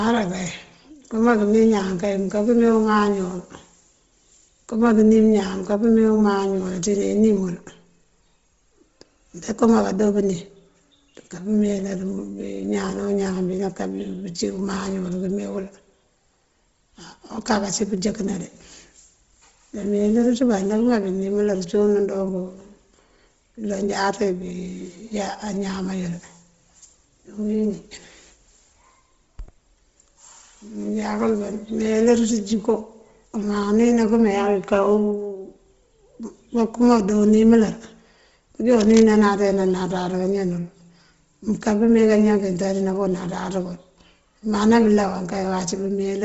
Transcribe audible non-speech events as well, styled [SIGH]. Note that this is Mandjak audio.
Awará kay, mënkëma kënim ñaan mënká pëme umaañool, mënkëma kënim ñaan mënka pëme umaañool ţíne inimul. Ndakëma kado bënim ndaka pëmeyëlër ñaan o ñaan bina kábí pëcí umaañool këmewul. A ukaka cí pëjúk nade, ndameyëlëriţ bá ndëkëma ndënimëlër cúun nandooţ [HESITATION] uloŋ jáaţa ibíyá añáama yul dí uwíin njí. Manjakúl ndameyëlerëţ jiko maa unúwí nakëme yá kawúu bakëme doon nimëlër pëjo unúwí nanaţe wí nanaţáaţ kañanul, mënká pëme kañan kinţari nako naţáaţ kul. Bëman áa bëlawan kay wac bëmeyëlër